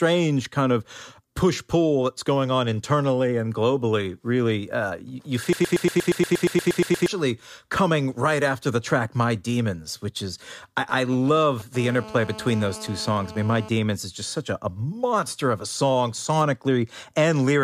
strange kind of push pull that's going on internally and globally really uh, you feel especially coming right after the track my demons which is i, I love the interplay between those two songs i mean my demons is just such a, a monster of a song sonically and